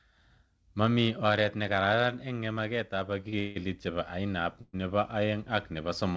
Mamii oret ne kararan ing ngemaket ap akilit chebo ainap nepo aeng ak nepo somok.